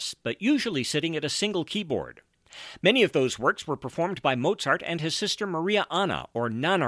but usually sitting at a single keyboard. Many of those works were performed by Mozart and his sister Maria Anna, or Nannerl.